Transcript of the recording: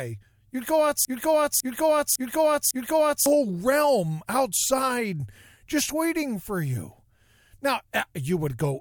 you'd go outside. whole realm outside just waiting for you. Now, uh, you would go